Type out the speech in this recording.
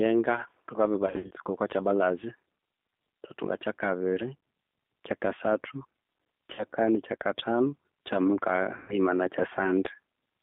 yenga thukabira eritsuka okwa kyabalhaza, ethethunga kyakabiri, kyakasathu, kyakani, kyakathanu kya mukagha, haghima na kyasandi.